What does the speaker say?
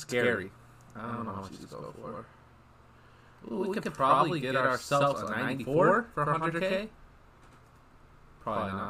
scary. I don't know how much these go for. Ooh, we could probably get ourselves a 94 for 100k. Probably not.